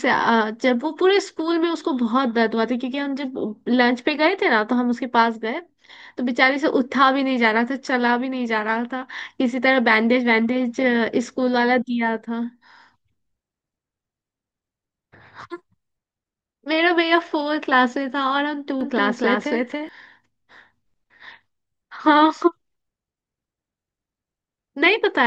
से आ, जब वो पूरे स्कूल में उसको बहुत दर्द हुआ था क्योंकि हम जब लंच पे गए थे ना तो हम उसके पास गए तो बेचारे से उठा भी नहीं जा रहा था चला भी नहीं जा रहा था किसी तरह बैंडेज वैंडेज स्कूल वाला दिया था मेरा भैया फोर क्लास में था और हम टू क्लास में थे हाँ नहीं बताया